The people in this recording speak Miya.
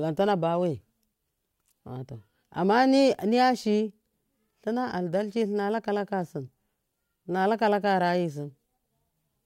balantan baway ato amniya shiyi luna adalci luna laka lakasim luna laka laka rayi sim